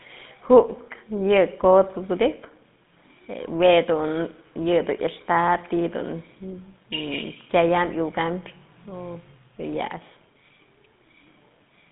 Ju'uk yë kot's wydyjpë jue dun, yëdun a'axtäp ti'i dun kyayam yukambë jadun yax.